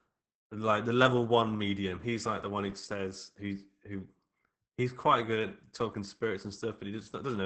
like the level one medium. He's like the one who says who who he's quite good at talking spirits and stuff, but he just doesn't know